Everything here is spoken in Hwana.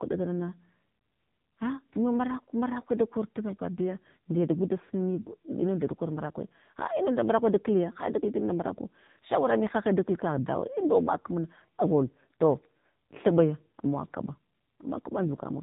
kɗa kanana a mu maraku, maraku ka da kortana gwaɗ ndiya, ndayaɗ guda sunmi mun da da kor marakwe, ah munda marakwe da kliya haɗidakal tinunda mavaku shewara mihahe da kalkagh daw, mdau makmuna agol, to thubaya awa kaɓa, amawa kaɓa ndzukamawa